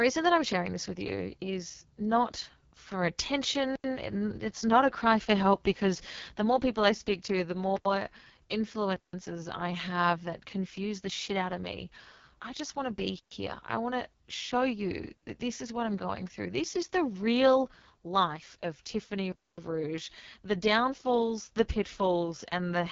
reason that I'm sharing this with you is not for attention and it's not a cry for help because the more people I speak to, the more influences I have that confuse the shit out of me I just want to be here. I want to show you that this is what I'm going through. This is the real life of Tiffany Rouge the downfalls, the pitfalls, and the